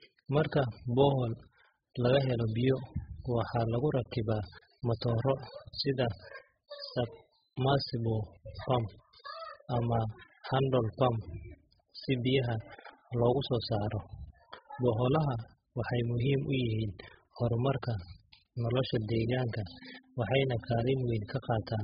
Marka bohol laga helo biyo, waxaa lagu rakibaa matooro sida submersible pump ama hand pump si biyaha loogu soo saaro sare. Boholaha waxay muhiim u yihiin horumarka nolosha deegaanka waxayna kaalin weyn ka qaataan